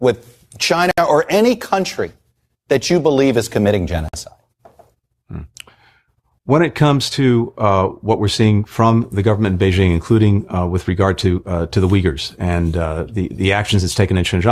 with China or any country that you believe is committing genocide? When it comes to uh, what we're seeing from the government in Beijing, including uh, with regard to uh, to the Uyghurs and uh, the the actions that's taken in Xinjiang,